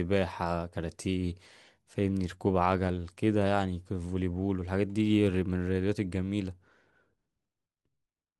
سباحة كاراتيه فاهمني ركوب عجل كده يعني كيف فولي بول والحاجات دي من الرياضات الجميلة